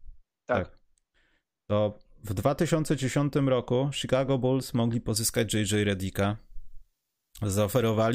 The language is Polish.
Tak. tak. To w 2010 roku Chicago Bulls mogli pozyskać JJ Reddicka. Zaoferowali,